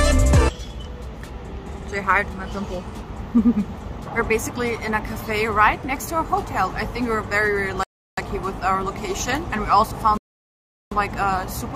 hi to my temple. We're basically in a cafe right next to our hotel. I think we are very, very lucky with our location. And we also found like a